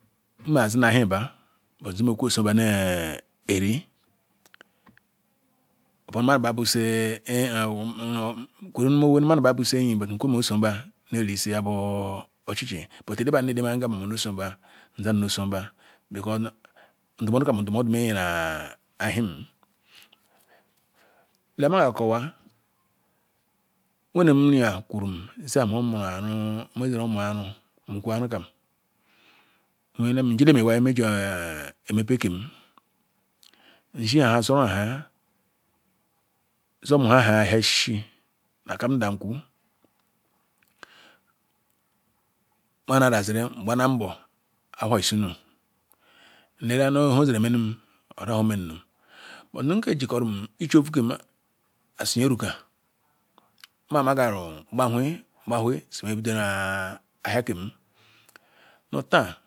nma zi na ahi bah but nne soh bah eri upon mani bah buset Akwere mah nu mari busah enyi nmeso bah neh ere yah ba ochichi but ele badu neh ele anya ngam mah but mene soh bah nzam noh osobah because ndumodu kak bu ndumodu meh yeri ahim ele nma jor kowa wenem eriya kanum ze hemazore ijor mu aru njibem iwai meje emepeh kem iji-aha nzor mahaha nhe ushishi mana daziri ahua isuru nleka oze menum oza nhe omenum bht nkejikorum ovu krm as nyetuka nma nmaguru kpahue si meh bidore ahia kem na tah